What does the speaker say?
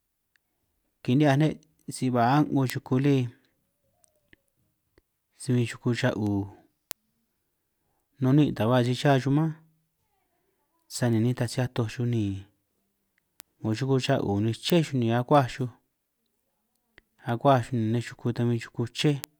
kini'hiaj ne' si ba a'ngo yuku lí si huin yuku xa'u nun ni'in' ta ba si cha xuj mánj, sani nitaj si atoj xuj niin, 'ngo xuku cha'u ni ché xuj ni akuaj xuj akuaj xuj ni nej yuku ta huin yuku ché